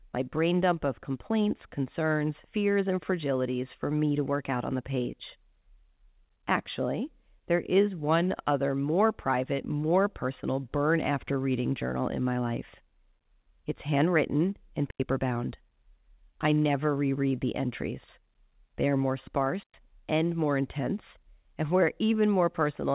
my brain dump of complaints, concerns, fears, and fragilities for me to work out on the page. Actually, there is one other more private, more personal burn after reading journal in my life. It's handwritten and paper bound. I never reread the entries. They are more sparse and more intense, and where even more personal